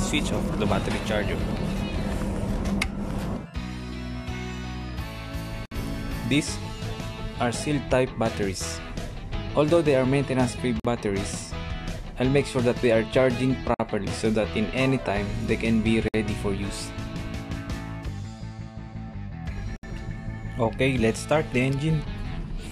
switch off the battery charger. These are sealed type batteries. Although they are maintenance free batteries, I'll make sure that they are charging properly so that in any time they can be ready for use. Okay, let's start the engine.